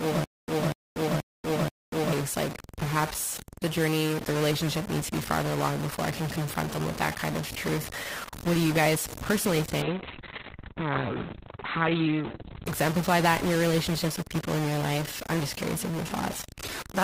place. Like perhaps the journey, the relationship needs to be farther along before I can confront them with that kind of truth. What do you guys personally think? Um, how do you exemplify that in your relationships with people in your life? I'm just curious of your thoughts.